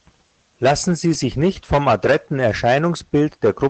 Lassen Sie sich nicht vom adretten Erscheinungsbild der